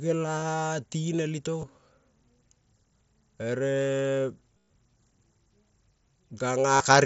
kel a tinel itogo, ere gan a karin